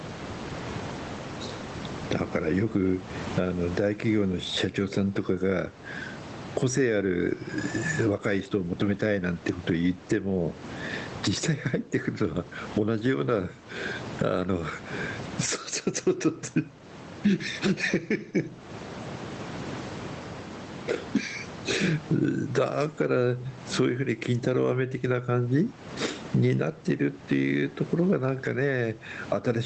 だからよくあの大企業の社長さんとかが個性ある若い人を求めたいなんてことを言っても実際入ってくるのは同じようなあのそうそうそうそうだから、そういうふうに金太郎飴的な感じになってるっていうところがなんかね、新